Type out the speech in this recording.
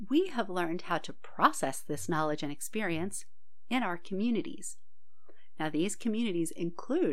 we have learned how to process this knowledge and experience in our communities. Now, these communities include